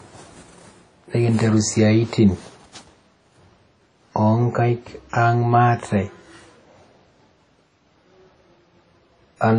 nikinteru isiatin oonkaik ang' maate